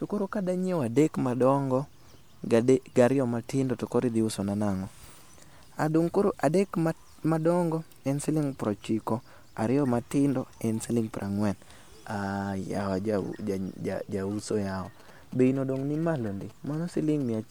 koro kadwa nyiewo adek madongo gi matindo ariyo tok koro idhi uso na nango? Aaa koro adek madongo gin siling piero ochiko ariyo matindo en siling piero angwen, aa yawa jauso yawa, bei no dong ni malo ndi mano siling mia